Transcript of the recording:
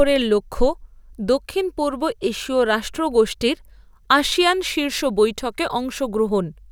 লক্ষ্য, দক্ষিণপূর্ব এশীয় রাষ্ট্রগোষ্ঠীর, আসিয়ান শীর্ষ বৈঠকে, অংশগ্রহণ